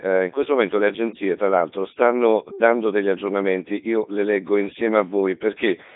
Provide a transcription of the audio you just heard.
eh, in questo momento le agenzie tra l'altro stanno dando degli aggiornamenti, io le leggo insieme a voi perché